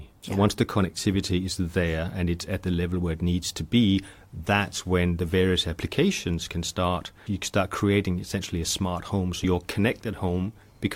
So yeah. once the connectivity is there and it's at the level where it needs to be, that's when the various applications can start. You can start creating essentially a smart home. So your connected home